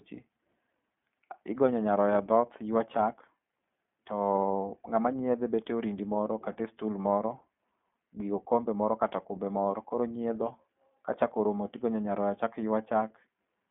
Igonyo nyaroya dhoth, ywa chalk, to ng'ama nyiedhe bet e orindi moro kata stool moro gi okombe moro kata kube moro koro onyiedho., ka chak orumo to igonyo nyaroya chako ywayo chak,